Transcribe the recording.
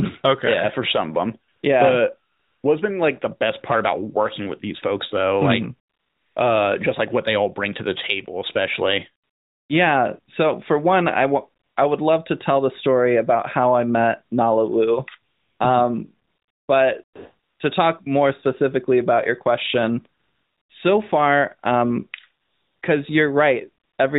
Okay, yeah, for some of them. Yeah, but what's been like the best part about working with these folks though like mm. uh just like what they all bring to the table especially yeah so for one i want i would love to tell the story about how i met nala wu mm-hmm. um but to talk more specifically about your question so far um because you're right